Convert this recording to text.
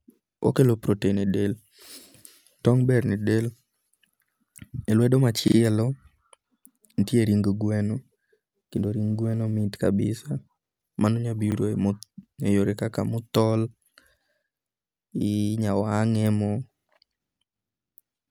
Okelo protein e del. Tong' ber ne del. E lwedo machielo nitie ring' gweno kendo ring' gweno mit kabisa. Mano nyalo biro e yore kaka mothol, inya wang'e e mo.